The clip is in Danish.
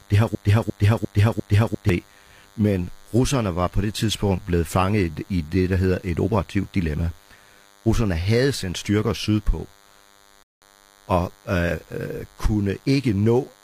se, men russerne var på det tidspunkt blevet fanget i det, der hedder et operativt dilemma. Russerne havde sendt styrker sydpå, og øh, øh, kunne ikke nå